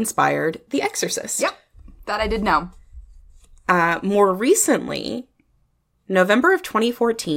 inspired The Exorcist. Yep. That I did know. Uh, more recently, November of 2014,